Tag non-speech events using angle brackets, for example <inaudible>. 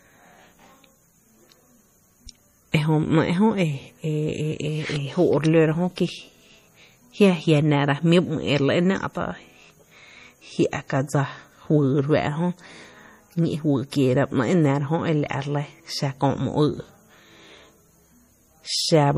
ejö ba néé’ jö e joo’ re lóra jó ki jia <hesitation> jia nⱥra jmí0 ba ‘mý’n náá’ tá i jia’ ka dsa fyy re fⱥⱥ’ra jö, ñí’ fyy kieera ba ‘né’ e nⱥra jmý’ lɇ, xa köö ‘mo ýý’ xaba